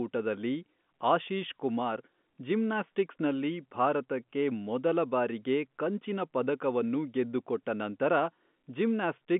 ಕ್ರೀಡಾಕೂಟದಲ್ಲಿ, ಆಶೀಷ್ ಕುಮಾರ್ ಜಿಮ್ನಾಸ್ಟಿಕ್ಸ್ನಲ್ಲಿ ಭಾರತಕ್ಕೆ ಮೊದಲ ಬಾರಿಗೆ ಕಂಚಿನ ಪದಕವನ್ನು ಗೆದ್ದುಕೊಟ್ಟ ನಂತರ ಜಿಮ್ನಾಸ್ಟಿಕ್ಸ್